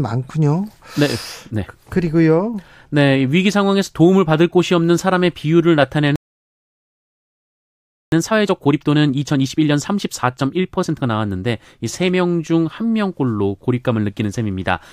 많군요. 네. 네. 그리고요. 네, 위기 상황에서 도움을 받을 곳이 없는 사람의 비율을 나타내는 사회적 고립도는 2021년 34.1%가 나왔는데 이 세 명 중 한명꼴로 고립감을 느끼는 셈입니다.